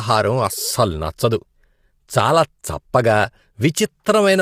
ఆహారం అస్సలు నచ్చదు. చాలా చప్పగా, విచిత్రమైన